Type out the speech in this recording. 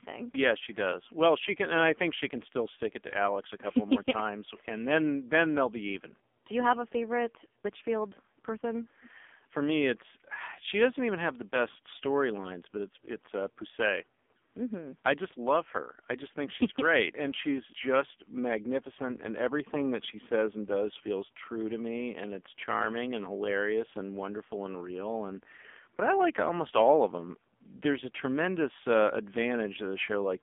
think yeah she does well she can and i think she can still stick it to alex a couple more times and then then they'll be even do you have a favorite litchfield person for me, it's she doesn't even have the best storylines, but it's it's uh, Mm-hmm. I just love her. I just think she's great, and she's just magnificent. And everything that she says and does feels true to me, and it's charming and hilarious and wonderful and real. And but I like almost all of them. There's a tremendous uh, advantage that a show like